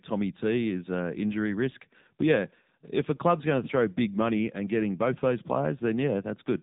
Tommy T is a uh, injury risk, but yeah, if a club's going to throw big money and getting both those players, then yeah, that's good.